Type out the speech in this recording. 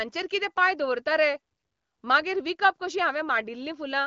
फुलांचेर कितें पांय दवरता रे. मागीर विकप कशीं हावें माड्डिल्लीं फुलां?